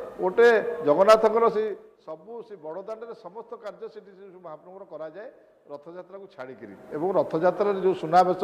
ଗୋଟେ ଜଗନ୍ନାଥଙ୍କର ସେ ସବୁ ସେ ବଡ଼ଦାଣ୍ଡରେ ସମସ୍ତ କାର୍ଯ୍ୟ ସେଠି ସେ ମହାପ୍ରଭୁଙ୍କର କରାଯାଏ ରଥଯାତ୍ରାକୁ ଛାଡ଼ିକିରି ଏବଂ ରଥଯାତ୍ରାରେ ଯେଉଁ ସୁନାବେଶ